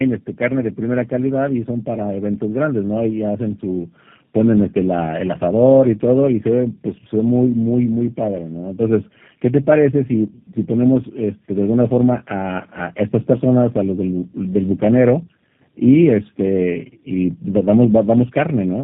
este carne de primera calidad y son para eventos grandes, ¿no? Ahí hacen su, ponen este la, el asador y todo y se ve, pues se ve muy, muy, muy padre, ¿no? Entonces, ¿qué te parece si, si ponemos este, de alguna forma a, a estas personas, a los del, bu- del bucanero y este, y da- damos, va- damos carne, ¿no?